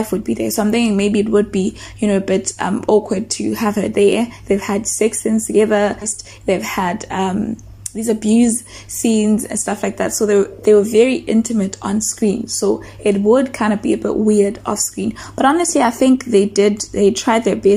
would be there. So I'm thinking maybe it would be, you know, a bit um, awkward to have her there. They've had sex since together, kissed, they've had. Um, these abuse scenes and stuff like that. So they were, they were very intimate on screen. So it would kind of be a bit weird off screen. But honestly, I think they did, they tried their